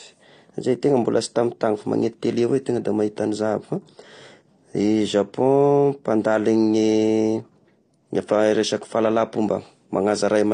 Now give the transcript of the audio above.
satria i tegna sy mbola tamy tagny fa magnety tele avao tegna da mahita agnizao aby fa, i Japon mpandaligny ny fa-ny resaky fahalalam-pomba manaza ray